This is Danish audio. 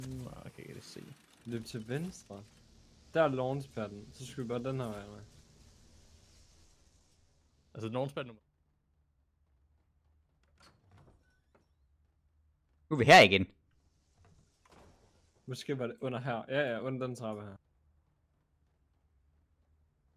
Nej, jeg kan ikke det se. Løb til venstre. Der er launchpadden. Så skal vi bare den her vej med. Altså launchpad nummer... Nu er vi her igen. Måske var det under her. Ja, ja, under den trappe her.